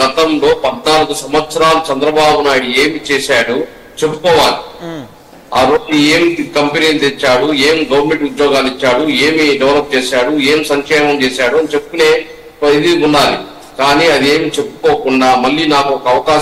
గతంలో పద్నాలుగు సంవత్సరాలు చంద్రబాబు నాయుడు ఏమి చేశాడు చెప్పుకోవాలి ఆ రోజు ఏం కంపెనీలు తెచ్చాడు ఏం గవర్నమెంట్ ఉద్యోగాలు ఇచ్చాడు ఏమి డెవలప్ చేశాడు ఏం సంక్షేమం చేశాడు అని చెప్పుకునే ఇది ఉండాలి కానీ అది ఏమి చెప్పుకోకుండా మళ్ళీ నాకు ఒక అవకాశం